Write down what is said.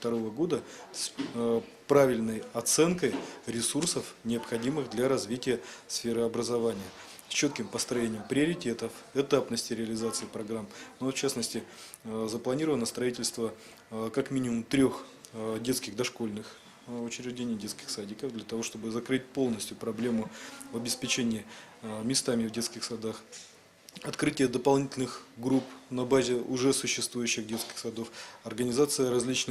года с э, правильной оценкой ресурсов, необходимых для развития сферы образования с четким построением приоритетов, этапности реализации программ. ну, в частности, запланировано строительство как минимум трех детских дошкольных Э, учреждений, детских садиков, для того, чтобы закрыть полностью проблему в обеспечении э, местами в детских садах. Открытие дополнительных групп на базе уже существующих детских садов, организация различных